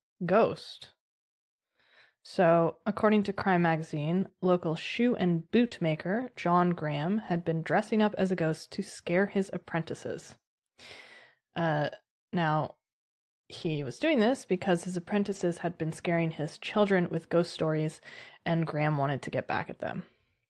ghost. So, according to Crime Magazine, local shoe and boot maker John Graham had been dressing up as a ghost to scare his apprentices. Uh, now, he was doing this because his apprentices had been scaring his children with ghost stories, and Graham wanted to get back at them.